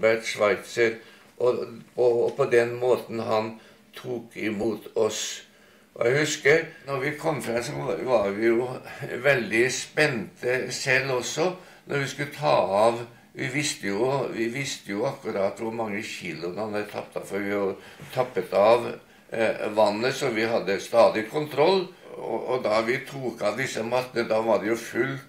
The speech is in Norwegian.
Albert Schweitzer. Og, og på den måten han tok imot oss. Og jeg husker når vi kom frem, så var vi jo veldig spente selv også når vi skulle ta av vi visste, jo, vi visste jo akkurat hvor mange kilo han hadde tatt av, for vi hadde tappet av eh, vannet, så vi hadde stadig kontroll. Og, og, da vi tok av disse mattene, da var det jo fullt